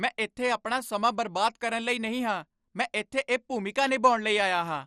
ਮੈਂ ਇੱਥੇ ਆਪਣਾ ਸਮਾਂ ਬਰਬਾਦ ਕਰਨ ਲਈ ਨਹੀਂ ਹਾਂ। ਮੈਂ ਇੱਥੇ ਇਹ ਭੂਮਿਕਾ ਨਿਭਾਉਣ ਲਈ ਆਇਆ ਹਾਂ।